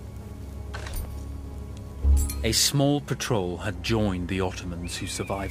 A small patrol had joined the Ottomans who survived